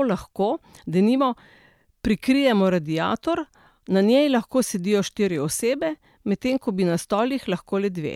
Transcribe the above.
lahko, denimo, prikrijemo radiator, na njej lahko sedijo štiri osebe, medtem ko bi na stolih lahko le dva.